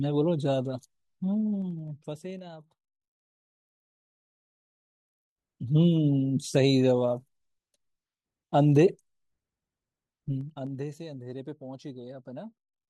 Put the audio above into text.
मैं बोलो ज्यादा हम्म फंसे ना आप हम्म सही जवाब अंधे हम्म, अंधे से अंधेरे पे पहुंच ही गए आप है ना